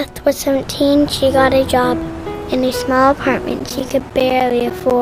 Beth was 17, she got a job in a small apartment she could barely afford.